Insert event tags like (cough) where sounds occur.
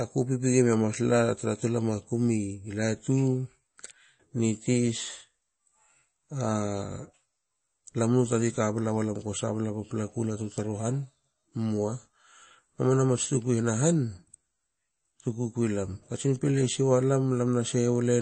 aku pipigi mia masla tra tol a makum i latu ni tisa (hesitation) lam mnu tati kabla walam ko sabla paplakuwa tru taru han emoa mamana mats tukui hana han tu kukui lam katsin pilei siwalam lam na sei wle